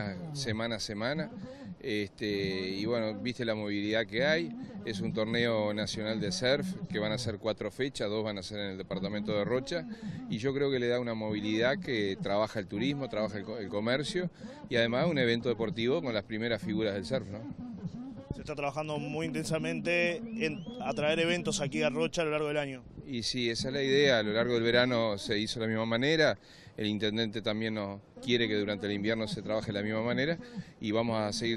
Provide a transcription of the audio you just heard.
semana a semana. Este, y bueno, viste la movilidad que hay. Es un torneo nacional de surf que van a ser cuatro fechas, dos van a ser en el departamento de Rocha. Y yo creo que le da una movilidad que trabaja el turismo, trabaja el, comercio y además un evento deportivo con las primeras figuras del surf. se está trabajando muy intensamente en atraer eventos aquí a Rocha a lo largo del año. Y sí, esa es la idea. A lo largo del verano se hizo de la misma manera. El intendente también nos quiere que durante el invierno se trabaje de la misma manera. Y vamos a seguir